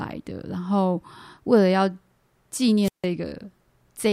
来的，然后为了要纪念这个这